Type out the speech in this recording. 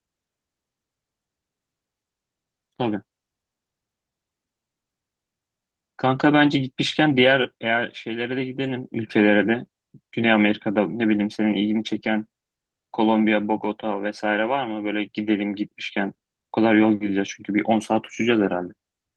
Tabii. Kanka bence gitmişken diğer eğer şeylere de gidelim ülkelere de. Güney Amerika'da ne bileyim senin ilgini çeken Kolombiya, Bogota vesaire var mı? Böyle gidelim gitmişken. O kadar yol gideceğiz çünkü bir 10 saat uçacağız herhalde.